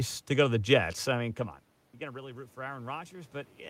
to go to the Jets. I mean, come on. You're going to really root for Aaron Rodgers, but if